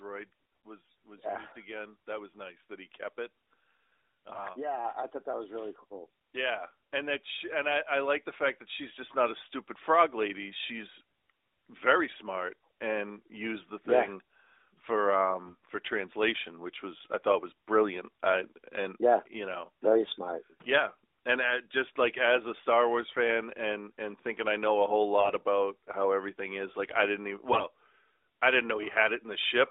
droid was was yeah. used again. That was nice that he kept it. Um, yeah, I thought that was really cool. Yeah, and that she, and I, I like the fact that she's just not a stupid frog lady. She's very smart and used the thing yeah. for um for translation, which was I thought was brilliant. I and yeah, you know, very smart. Yeah, and uh, just like as a Star Wars fan and and thinking I know a whole lot about how everything is, like I didn't even well. I didn't know he had it in the ship,